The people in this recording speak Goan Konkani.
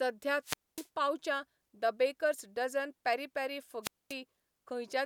सध्या पाउचां the baker's dozen peri peri फोगेटी खंयच्या